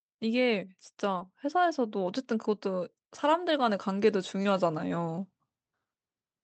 이게 진짜 회사에서도 어쨌든 그것도 사람들 간의 관계도 중요하잖아요.